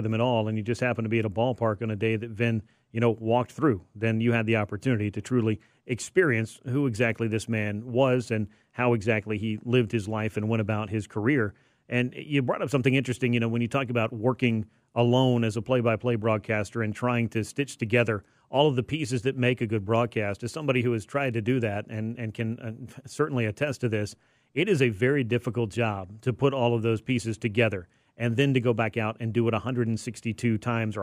him at all, and you just happened to be at a ballpark on a day that Vin you know walked through, then you had the opportunity to truly experience who exactly this man was and how exactly he lived his life and went about his career. And you brought up something interesting, you know, when you talk about working alone as a play by play broadcaster and trying to stitch together all of the pieces that make a good broadcast. As somebody who has tried to do that and, and can uh, certainly attest to this, it is a very difficult job to put all of those pieces together and then to go back out and do it 162 times or